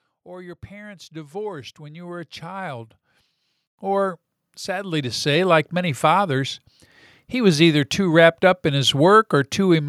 or your parents divorced when you were a child. Or, sadly to say, like many fathers, he was either too wrapped up in his work or too